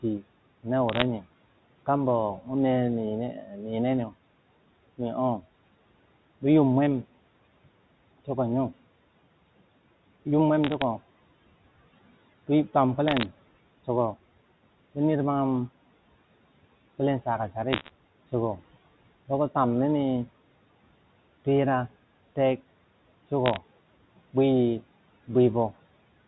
na wuro yeh, kambo mun meh min yinene min o binyum mwam chiko yo, yum mwam chiko ban twam kulen chiko ban nimragum kulen chaka chari chiko, boki twam nini turak tek chiko, bwe bwebo